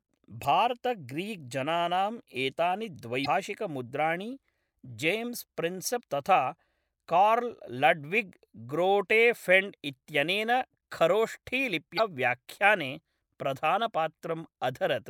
भारतग्रीक्जनानाम् एतानि द्वैभाषिकमुद्राणि James Prinsep तथा कार्ल् लड्विग् ग्रोटेफेण्ड् इत्यनेन खरोष्ठीलिप्याः व्याख्याने प्रधानपात्रम् अधरत्।